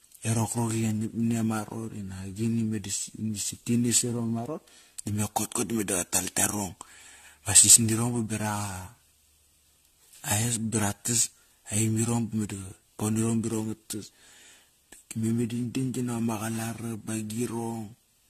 e rokrok iyanap mani ama arot, inak agini me da saktini savera ama arot, dime kotkot da qa tal ktio rong, ama sis nirong ba berak aa, aes bra tas. Aimirong ba me da bonirong birong nga tas. Doqopki me-me dandan diama qalarap ba agirong